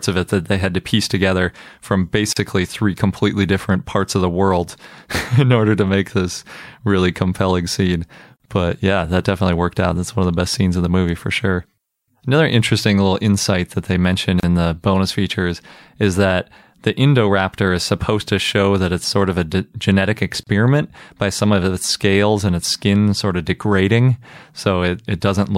of it that they had to piece together from basically three completely different parts of the world in order to make this really compelling scene. But yeah, that definitely worked out. That's one of the best scenes in the movie for sure. Another interesting little insight that they mention in the bonus features is that the Indoraptor is supposed to show that it's sort of a de- genetic experiment by some of its scales and its skin sort of degrading. So it, it doesn't